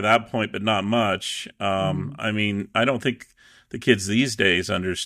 that point, but not much. Um, mm-hmm. I mean, I don't think the kids these days